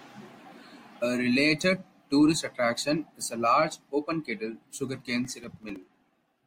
related tourist attraction is a large open-kettle sugarcane syrup mill.